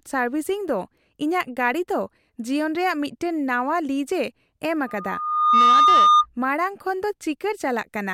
servicing ᱫᱚ ᱤᱧᱟᱹᱜ ᱜᱟᱹᱰᱤ ᱫᱚ ᱡᱤᱭᱚᱱ ᱨᱮᱭᱟᱜ ᱢᱤᱫᱴᱟᱝ ᱱᱟᱶᱟ ᱞᱤᱡᱽ ᱮ ᱮᱢ ᱟᱠᱟᱫᱟ; ᱱᱚᱶᱟ ᱫᱚ ᱢᱟᱲᱟᱝ ᱠᱷᱚᱱ ᱫᱚ ᱪᱤᱠᱟᱹᱲ ᱪᱟᱞᱟᱜ ᱠᱟᱱᱟ